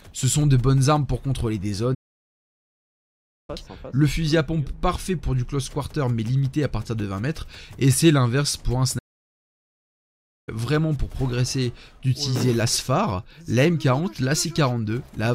Ce sont de bonnes armes pour contrôler des zones Le fusil à pompe parfait pour du close quarter mais limité à partir de 20 mètres et c'est l'inverse pour un vraiment pour progresser d'utiliser la SFAR, la M40, la C42, la